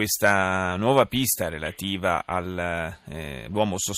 questa nuova pista relativa all'uomo eh,